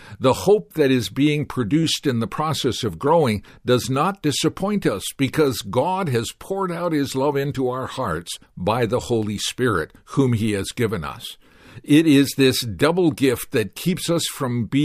The hope that is being produced in the process of growing does not disappoint us because God has poured out His love into our hearts by the Holy Spirit, whom He has given us. It is this double gift that keeps us from